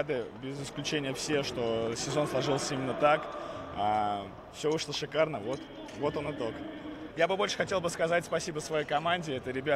без исключения все, что сезон сложился именно так. А, все вышло шикарно. Вот, вот он итог. Я бы больше хотел бы сказать спасибо своей команде. Это ребята,